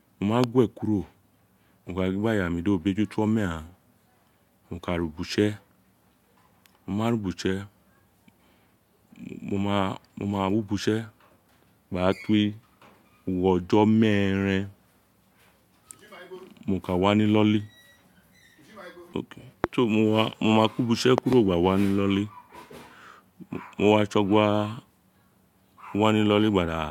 Wo ma gu we kuro mo ka gin gbi ayami do bejuto omeghan mo ka ri ubo utse mo ma ri ubo utse mo ma mo ma wi ubo utse ira to ughojo meeren mo ka wa ni koli mo ma ku ubo utse kuro gba we ni koli gba da